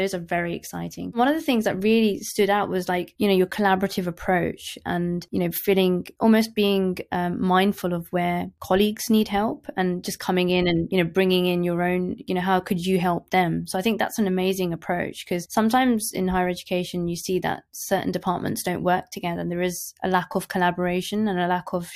those are very exciting one of the things that really stood out was like you know your collaborative approach and you know feeling almost being um, mindful of where colleagues need help and just coming in and you know bringing in your own you know how could you help them so i think that's an amazing approach because sometimes in higher education you see that certain departments don't work together and there is a lack of collaboration and a lack of